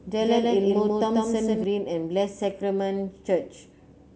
Jalan Ilmu Thomson Green and Blessed Sacrament Church